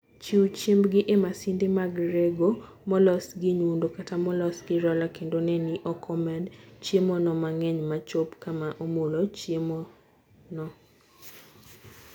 Chiw chiembgi e masinde mag rego molos gi nyundo kata molos gi roller, kendo ne ni ok omed chiemono mang'eny ma chop kama "omulo" chiemono.